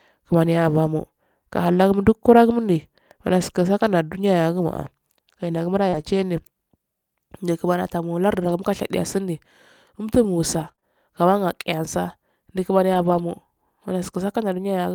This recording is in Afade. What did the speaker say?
kimaniyaboma ga halagokuragumdi, kimaniyagumsla duniyagumaa’ kimaniya dogumo'a chenyandar kimaniya tubulardu mka shadiya sundi, umtugunsa, awankiyansa ndi kimaniyabo, kimaniyaskinsakandiya